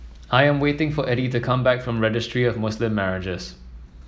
I am waiting for Eddy to come back from Registry of Muslim Marriages